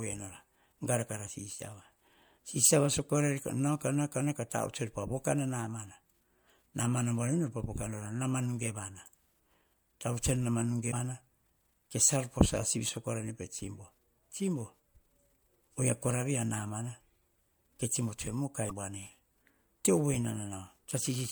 sisiava sakoria. Kah tavuts vuts er pah wokanaman nama buanivi ah namanoegevana ke salposa sivisakorane pe tsibo. Oyia koro vei namana vei